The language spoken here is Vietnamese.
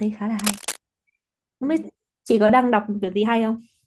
thấy khá là hay không biết chị có đang đọc kiểu gì hay không